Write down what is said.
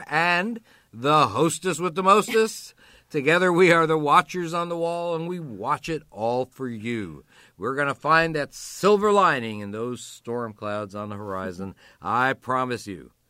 And the hostess with the mostest. Together, we are the watchers on the wall, and we watch it all for you. We're going to find that silver lining in those storm clouds on the horizon. I promise you.